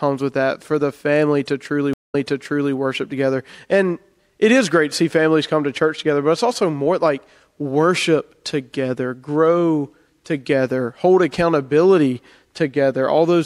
comes with that for the family to truly worship together. And it is great to see families come to church together, but it's also more like worship together, grow together, hold accountability together. All those